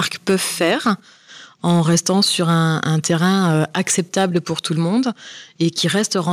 marques peuvent faire en restant sur un, terrain euh, acceptable pour tout le monde et qui reste